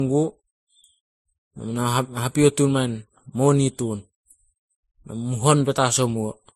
gu, no ha- hapio tun mai moni tun. Mu hon petas omuo."